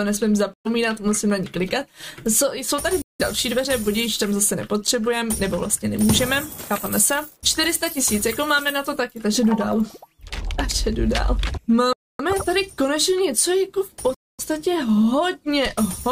nesmím zapomínat, musím na ní klikat. So, jsou tady další dveře, budíš tam zase nepotřebujeme, nebo vlastně nemůžeme, chápeme se. 400 tisíc, jako máme na to taky, takže jdu dál A jdu dál. Máme tady konečně něco jako v podstatě hodně,